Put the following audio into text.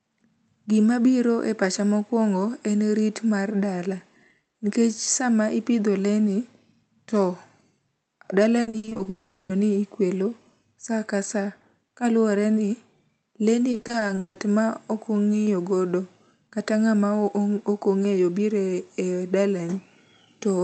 Gimabiro e pacha mokwongo en rit mar dala nkech sama iopidho lee ni to dalani ni ikwelo sa ka sa kaluwore ni lee ni ka ng'at ma okong'iyogodo kata ng'ama okong'eyo biro e dalani to